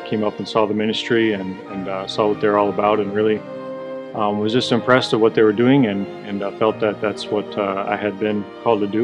uh, came up and saw the ministry and, and uh, saw what they're all about and really um, was just impressed at what they were doing and, and uh, felt that that's what uh, I had been called to do